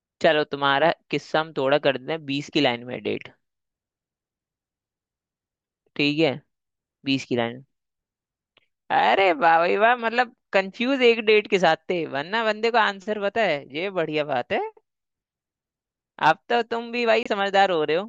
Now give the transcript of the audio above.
चलो तुम्हारा किस्सा हम थोड़ा कर देते हैं बीस की लाइन में है डेट ठीक है बीस की लाइन अरे वाह भाई वाह मतलब कंफ्यूज एक डेट के साथ थे वरना बंदे को आंसर पता है ये बढ़िया बात है अब तो तुम भी भाई समझदार हो रहे हो